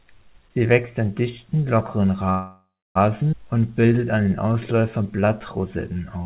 Sie wächst in dichten lockeren Rasen und bildet an den Ausläufern Blattrosetten